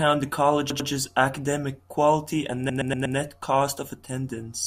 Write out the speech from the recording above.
account the College's academic quality and net cost of attendance.